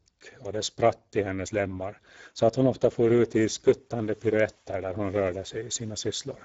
och det spratt i hennes lemmar så att hon ofta for ut i skuttande piruetter där hon rörde sig i sina sysslor.